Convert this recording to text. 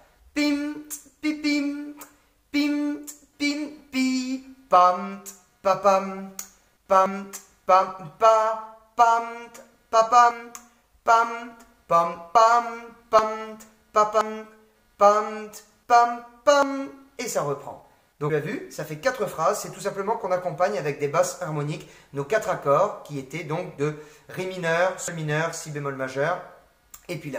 Pim, t, pi, pim, pim, pim, pi, pam, pam, pa, pam, pam, pam, pa, pam, pa, pam, pam, pam, pam, pam, pam, pam, pam, pam, et ça reprend. Donc tu as vu, ça fait quatre phrases, c'est tout simplement qu'on accompagne avec des basses harmoniques nos quatre accords qui étaient donc de Ré mineur, Sol mineur, Si bémol majeur, et puis la